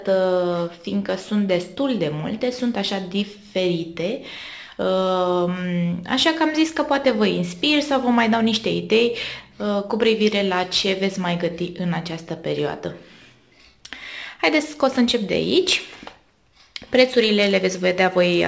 uh, fiindcă sunt destul de multe, sunt așa diferite. Uh, așa că am zis că poate vă inspir sau vă mai dau niște idei uh, cu privire la ce veți mai găti în această perioadă. Haideți că o să încep de aici. Prețurile le veți vedea voi